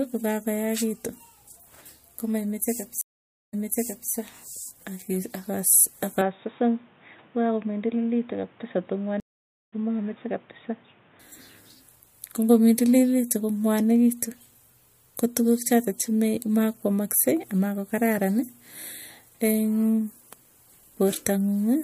kokakoyakitu komaimeche kapsa. akasase kokakomindililitu kapisa tongwanekitu komameche kapisa, ko ngo mindililitu kongwanekituko tukuk chotok chemee chemakwamaksei amako kararani eng porta nguung'ii